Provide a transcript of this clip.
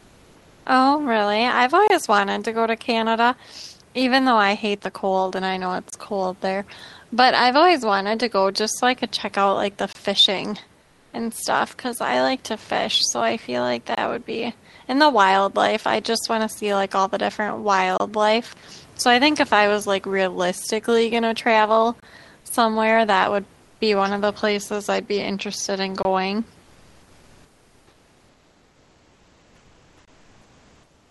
Oh, really? I've always wanted to go to Canada, even though I hate the cold and I know it's cold there. But I've always wanted to go just so I could check out like the fishing and stuff because I like to fish. So I feel like that would be in the wildlife. I just want to see like all the different wildlife. So I think if I was like realistically gonna travel somewhere, that would be one of the places I'd be interested in going.